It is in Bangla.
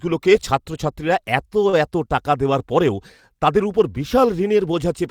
কলেজগুলোকে ছাত্রছাত্রীরা এতো এতো টাকা দেওয়ার পরেও তাদের ওপর বিশাল ঋণের বোঝা চেপে